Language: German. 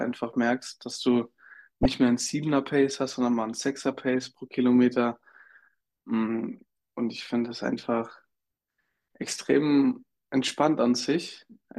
einfach merkst, dass du nicht mehr einen 7 Pace hast, sondern mal einen 6 Pace pro Kilometer. Mm, Und ich finde es einfach extrem entspannt an sich,